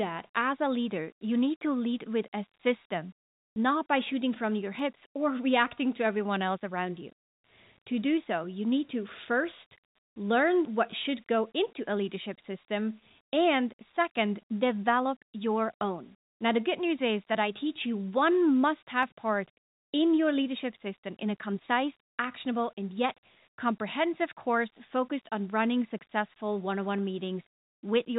that, as a leader, you need to lead with a system, not by shooting from your hips or reacting to everyone else around you. To do so, you need to first learn what should go into a leadership system, and second, develop your own. Now, the good news is that I teach you one must have part in your leadership system in a concise, actionable, and yet comprehensive course focused on running successful one on one meetings with your